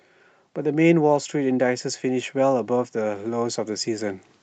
but the main wall street indices finished well above the lows of the season